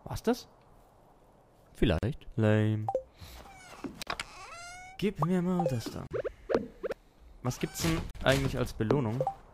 Was das? Vielleicht. Lame. Gib mir mal das da. Was gibt's denn eigentlich als Belohnung?